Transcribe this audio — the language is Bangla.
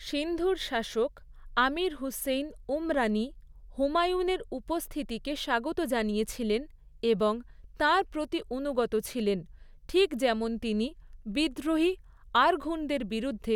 সিন্ধুর শাসক, আমির হুসেইন উমরানী, হুমায়ুনের উপস্থিতিকে স্বাগত জানিয়েছিলেন এবং তাঁর প্রতি অনুগত ছিলেন, ঠিক যেমন তিনি, বিদ্রোহী আরঘুনদের বিরুদ্ধে